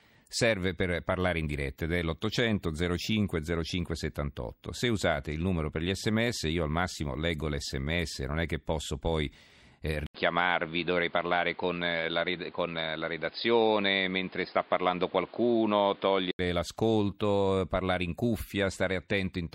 serve per parlare in diretta ed è l'800 05 05 78. Se usate il numero per gli sms, io al massimo leggo l'sms, non è che posso poi eh, richiamarvi, dovrei parlare con eh, la, red- con eh, la, redazione mentre sta parlando qualcuno, togliere l'ascolto, parlare in cuffia, stare attento